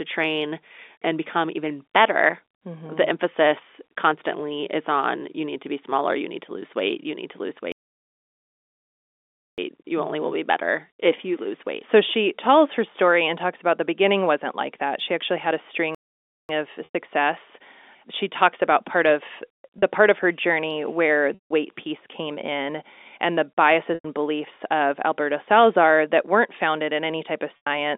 to train and become even better Mm-hmm. The emphasis constantly is on you need to be smaller, you need to lose weight, you need to lose weight. You mm-hmm. only will mm-hmm. be better if you lose weight. So she tells her story and talks about the beginning wasn't like that. She actually had a string of success. She talks about part of the part of her journey where weight piece came in and the biases and beliefs of Alberto Salazar that weren't founded in any type of science.